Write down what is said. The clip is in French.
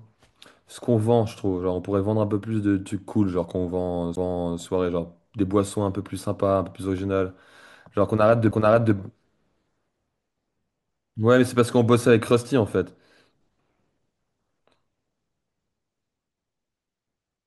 ce qu'on vend, je trouve. Genre, on pourrait vendre un peu plus de trucs cool, genre qu'on vend en soirée, genre des boissons un peu plus sympas, un peu plus originales. Genre qu'on arrête de. Ouais, mais c'est parce qu'on bosse avec Krusty en fait.